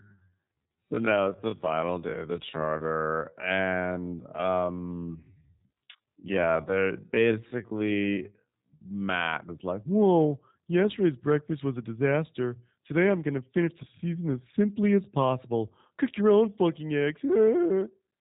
So now it's the final day of the charter, and um, yeah, they're basically Matt is like, whoa. Yesterday's breakfast was a disaster. Today I'm going to finish the season as simply as possible. Cook your own fucking eggs.